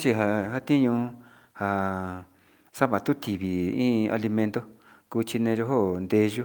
natiño, njan xava'a tuu tivi iin alimeto kuu chineyo ko reyu